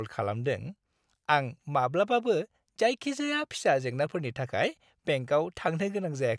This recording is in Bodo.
खालामदों, आं माब्लाबाबो जायखिजाया फिसा जेंनाफोरनि थाखाय बेंकाव थांनो गोनां